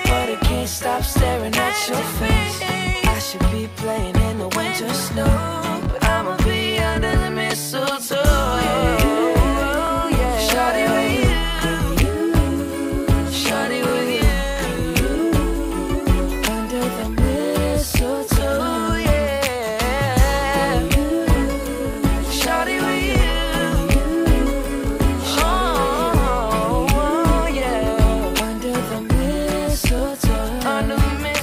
but I can't stop staring at your face.